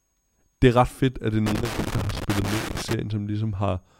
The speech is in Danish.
det er ret fedt, at det er nogle af dem, der har spillet med i serien, som ligesom har